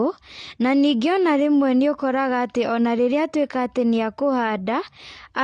na ningĩ nĩ ũkoraga ona rĩrĩa atwĩka atĩ nĩ akũhanda,